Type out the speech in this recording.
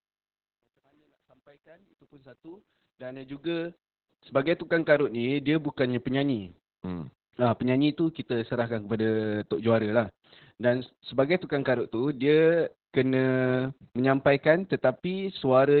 macam mana nak sampaikan itu pun satu dan dia juga sebagai tukang karut ni dia bukannya penyanyi. Hmm. Uh, penyanyi tu kita serahkan kepada tok juara lah. Dan sebagai tukang karut tu dia kena menyampaikan tetapi suara